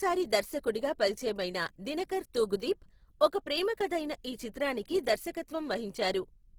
దర్శకుడిగా పరిచయమైన దినకర్ తూగుదీప్, ఒక ప్రేమ కథైన ఈ చిత్రానికి దర్శకత్వం వహించారు.